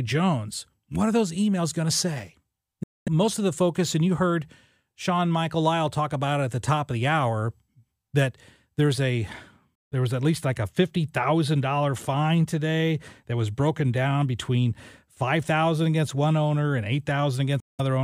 Jones, what are those emails going to say? most of the focus, and you heard Sean Michael Lyle talk about it at the top of the hour, that there's a there was at least like a $50,000 fine today that was broken down between 5,000 against one owner and 8,000 against another